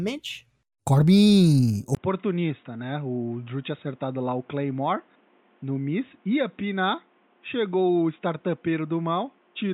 Corbin, oportunista, né? O Drew tinha acertado lá o Claymore no Miss, ia pinar, chegou o startupeiro do mal, tirou